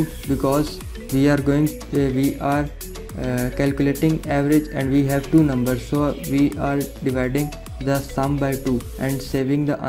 because we are going uh, we are uh, calculating average and we have two numbers so we are dividing the sum by 2 and saving the